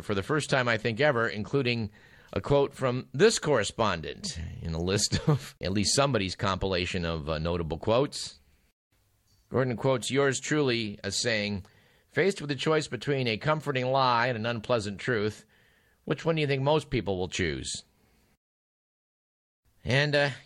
for the first time, I think, ever, including a quote from this correspondent in a list of at least somebody's compilation of uh, notable quotes. Gordon quotes yours truly as saying, Faced with the choice between a comforting lie and an unpleasant truth, which one do you think most people will choose? And uh,